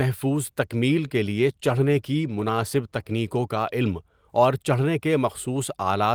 محفوظ تکمیل کے لیے چڑھنے کی مناسب تکنیکوں کا علم اور چڑھنے کے مخصوص آلات